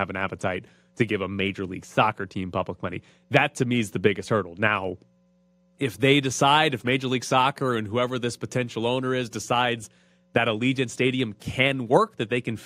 have an appetite to give a major league soccer team public money? That to me is the biggest hurdle. Now, if they decide, if Major League Soccer and whoever this potential owner is decides that Allegiant Stadium can work, that they can